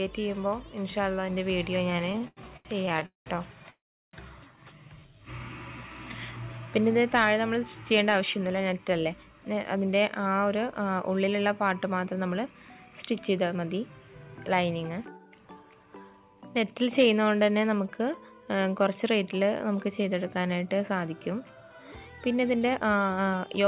ചെയ്യുമ്പോൾ ഇൻഷാല്ല എൻ്റെ വീഡിയോ ഞാൻ ചെയ്യാം കേട്ടോ പിന്നെ ഇത് താഴെ നമ്മൾ സ്റ്റിച്ച് ചെയ്യേണ്ട ആവശ്യമൊന്നുമില്ല നെറ്റല്ലേ അതിൻ്റെ ആ ഒരു ഉള്ളിലുള്ള പാട്ട് മാത്രം നമ്മൾ സ്റ്റിച്ച് ചെയ്താൽ മതി ലൈനിങ് നെറ്റിൽ ചെയ്യുന്നതുകൊണ്ട് തന്നെ നമുക്ക് കുറച്ച് റേറ്റിൽ നമുക്ക് ചെയ്തെടുക്കാനായിട്ട് സാധിക്കും പിന്നെ ഇതിൻ്റെ